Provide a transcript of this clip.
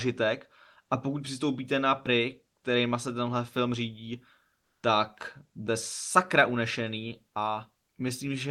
zážitek a pokud přistoupíte na hry, kterýma se tenhle film řídí, tak budete sakra unešený a myslím,